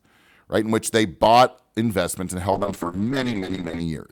right? In which they bought investments and held them for many, many, many years.